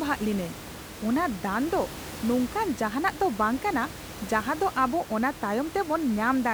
ᱞᱤᱱᱟᱹᱧ ! ᱚᱱᱟ ᱫᱟᱱ ᱫᱚ ᱱᱚᱝᱠᱟᱱ ᱡᱟᱦᱟᱱᱟᱜ ᱫᱚ ᱵᱟᱝ ᱠᱟᱱᱟ ᱡᱟᱦᱟ ᱫᱚ ᱟᱵᱚ ᱚᱱᱟ ᱛᱟᱭᱚᱢ ᱛᱮᱵᱚᱱ ᱧᱟᱢ